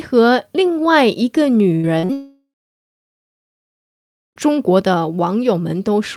和另外一个女人中国的网友们都